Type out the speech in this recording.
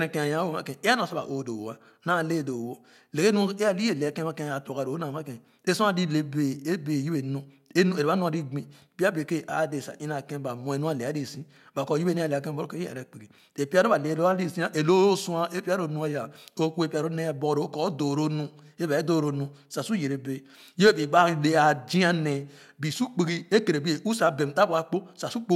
kènekèn a nwa wo a ma kèn é a nua sa ba o doo woa naa le doo wo le nu é alo è bee le a kèn ama a tɔrga doo naa ma kèn e sor alo le bee le bee yenbe nu ẽ lu ɛrɛ ba nu alo gbe pya beke aia dee sa ona a kem ba muɛ nu a le alo so ba kɔ ayebe nee ale aken ama e bee ɛrɛ kpungo é pya lo ba le loo alu so lo o sua a pya lo nu aya kɔ kue pya aborho o kɔ a doo lo nu é ba doo lonu. Sa su yere bɛ e ba ale a zià nee bi su kpugi e keere bie uh sa bén taa bu akpo sa su